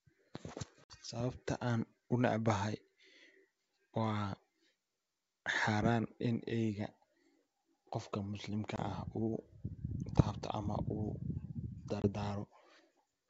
Sawaabta aan uu necbahaay waa xaraan iin eeyga qofkaa muslimkaa aah uu tabtaa ama uu daardaro